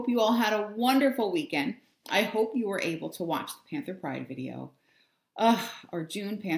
you all had a wonderful weekend. I hope you were able to watch the Panther Pride video. Ugh, our June Panther